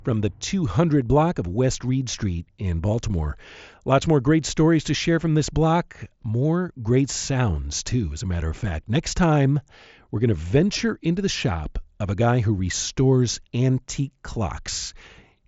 from the 200 block of West Read Street in Baltimore. Lots more great stories to share from this block, more great sounds too, as a matter of fact. Next time, we're going to venture into the shop of a guy who restores antique clocks.